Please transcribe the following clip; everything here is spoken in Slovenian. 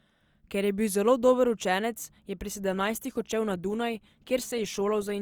Ker je bil zelo dober učenec, je pri sedemnajstih odšel na Dunaj, kjer se je izšolal za